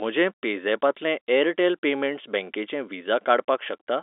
म्हजें पेझॅपांतलें Airtel payments बँकेचें विझा काडपाक शकता?